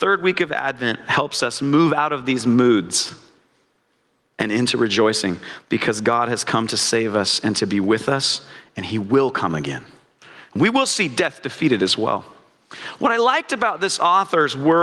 third week of Advent helps us move out of these moods and into rejoicing because God has come to save us and to be with us, and He will come again. We will see death defeated as well. What I liked about this author's